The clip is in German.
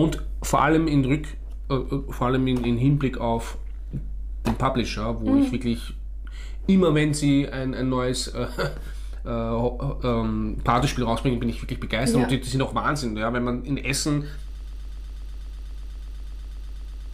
Und vor allem in Rück, äh, äh vor allem in, in Hinblick auf den Publisher, wo mhm. ich wirklich immer wenn sie ein, ein neues äh, äh, ähm, Partyspiel rausbringen, bin ich wirklich begeistert. Ja. Und die, die, sind auch Wahnsinn, ja? wenn man in Essen.